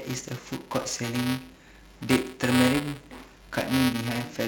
IS A Food Court Selling Date Tamarind Chutney behind Fredric's